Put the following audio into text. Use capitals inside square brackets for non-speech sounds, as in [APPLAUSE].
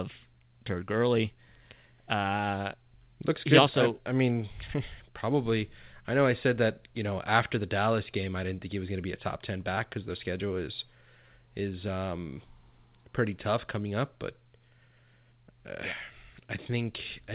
love Turd Gurley. Uh, Looks good. also, I, I mean, [LAUGHS] probably. I know I said that you know after the Dallas game, I didn't think he was going to be a top ten back because their schedule is is um, pretty tough coming up. But I think I